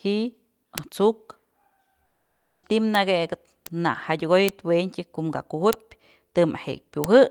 Ji'i t'suk ti'i nëkëkëp na jadyëkoyët wentyë ko'o kë kujüpyë të mëjk je'e kyujëxnë